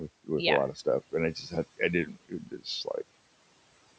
with with yeah. a lot of stuff, and I just had, I didn't. It just like